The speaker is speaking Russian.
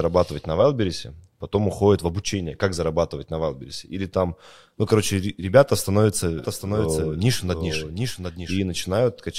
зарабатывать на Wildberries, потом уходят в обучение, как зарабатывать на Wildberries? Или там, ну, короче, ребята становятся э, нишей над нишей и начинают качать